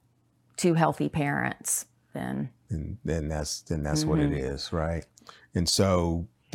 two healthy parents, then and, that's then that's mm-hmm. what it mm-hmm. is, right? And so